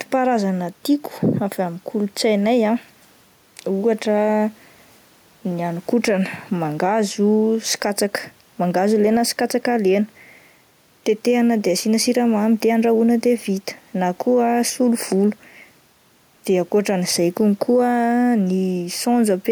nentim-paharazana tiako avy any amin'ny kolotsainay ah ohatra ny hanin-kotrana: ny mangahazo sy katsaka, mangahazo lena sy katsaka lena, tetehina dia asiana siramamy de andrahoana de vita na koa solovolo, de akoatran'izay kokoa saonjo